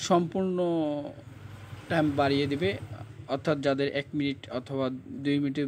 সম্পূর্ণ টাইম বাড়িয়ে দেবে অর্থাৎ যাদের এক মিনিট অথবা দুই মিনিটের